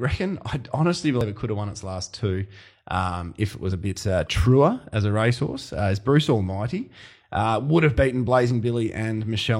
Reckon I honestly believe it could have won its last two um, if it was a bit uh, truer as a racehorse, uh, Bruce Almighty. Uh, would have beaten Blazing Billy and Michelle